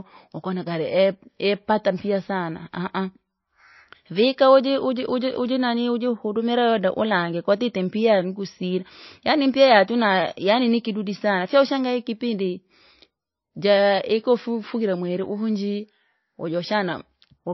wakona kari ep- epata mpiya sana ahaha. Vika uji- uji- ujinanilu ujihudumire wewe deulanga kwatite mpiya nkusila, yaani mpiya yachuna yaani ni kidudi sana, fyoushangaa ikipindi jaa ikufu fugire mweri uhu jii, wajoshana